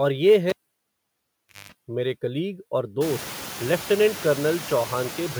और ये हैं, मेरे कलीग और दोस्त, लेफ़्टनेंट कर्नल चौहान के